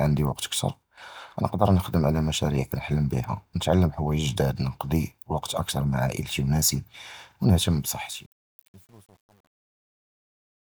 עַנְדִי ווַקְת כִּתַּר נִדַּר קִנְחַדֵּם עַל מְשִיְוַאט קִנְחְלָם בִּיהוּם, נִתְעַלַּם חַוַאיְג גְּדִידָה, נִקְדַּר נִפְצִּי ווַקְת כִּתַּר מַעַ עַאִילְתִי וְנָאסִי, וְנִהְתַם בִּצְחִתִי, הַפֻלוּס וְלָקִין מֻهِמָּה הִי וְסִילָה,